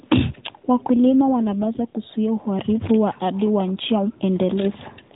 Wakulima wanapaswa kuzuia uharibifu wa ardhi kwa njia endelevu.